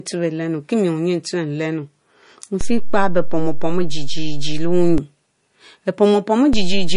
beh lenu kie mie unyin tsue mi lenu, mfikpa bepom opomu jiji jie le wunyurr beh pom opomi jie jie jie